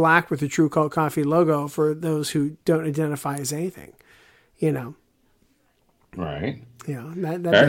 black with the True Cult Coffee logo for those who don't identify as anything, you know. Right. Yeah, you know, that,